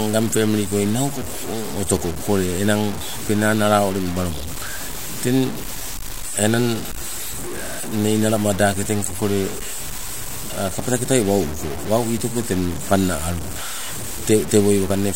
ngang pemili koi nau otoko kokole enang penang nala uleng balung teng enang inne innalamadake teng kokole kapataketai wau uko, teng wau itoko panna alu, tewoi wakanne